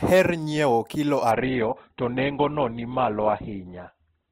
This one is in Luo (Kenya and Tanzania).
daher nyiewo kilo ariyo to nengono ni malo ahinya